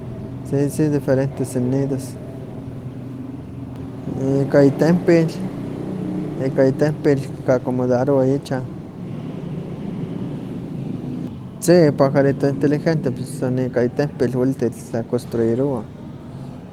si si diferentes sonidos ika itempil kiacomodarowa ichan, si pajarito inteligente san ika itehpil weliti tlaconstruirowa.